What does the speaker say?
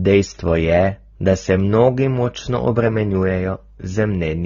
Dejstvo je, da se mnogi močno obremenjujejo z mnenjem